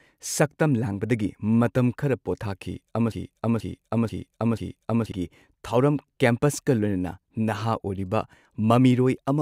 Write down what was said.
ꯁꯛꯇꯝ ꯂꯥꯡꯕꯗꯒꯤ ꯃꯇꯝ ꯈꯔ ꯄꯣꯊꯥꯈꯤ ꯑꯃꯁꯨꯡ ꯊꯧꯔꯝ ꯀꯦꯝꯄꯁꯀ ꯂꯣꯏꯅꯅ ꯅꯍꯥ ꯑꯣꯏꯔꯤꯕ ꯃꯃꯤꯔꯣꯏ ꯑꯃ